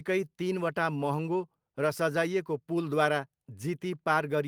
तिनवटा महँगो र सजाइएको पुलद्वारा जिती पार